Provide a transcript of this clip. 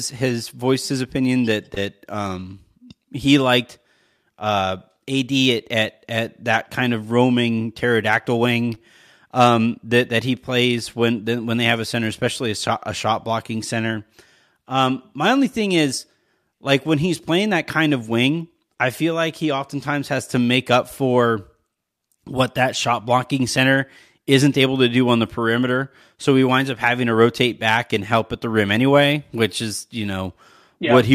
has voiced his opinion that that um, he liked uh, AD at, at at that kind of roaming pterodactyl wing um, that that he plays when when they have a center, especially a shot, a shot blocking center. Um, my only thing is, like when he's playing that kind of wing, I feel like he oftentimes has to make up for what that shot blocking center isn't able to do on the perimeter. So he winds up having to rotate back and help at the rim anyway, which is you know yeah. what he